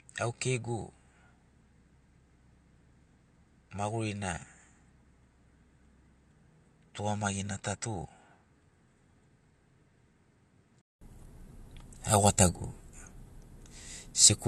au keigu magurina tugamagina ta tu au gatagu sikuri